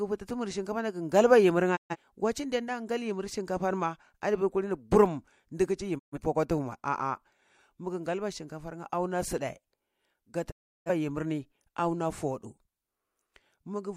vur tumu shinkafani gin galba yimirnye wacini de dan gal yimir shinkafar ma, adu vur kulini burum di kichi yimi pua kwa tuhum wei ah ah mu gin galba shinkatanye auna sudai gan yimirni auna fodu magu